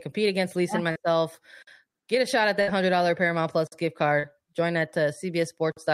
compete against Lisa yeah. and myself, get a shot at that hundred dollar Paramount Plus gift card. Join at uh, cbsports.com